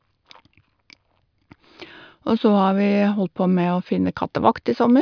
Og så har vi holdt på med å finne kattevakt i sommer.